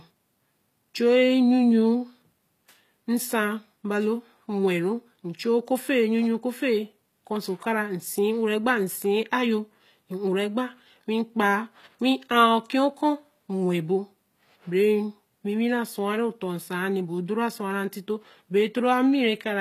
nchuee ñnyuyuu ñsã mbalo mnwɛru. mchu okofee nnyuyuu okofee nwoso ka rã nsii ura egba. nsi ayo ura gba nwii nkpaa nwii'ãokiɔkɔ nnwɛ bo breonwinwi rã sũa ri ɔtɔ ñsãri. ndoro sũa ra ntito bee tora mi ekarã